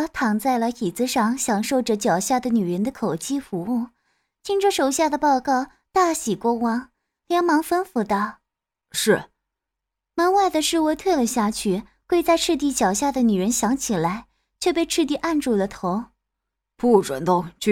躺在了椅子上，享受着脚下的女人的口技服务，听着手下的报告，大喜过望，连忙吩咐道：“是。”门外的侍卫退了下去，跪在赤帝脚下的女人想起来，却被赤帝按住了头。不准动！继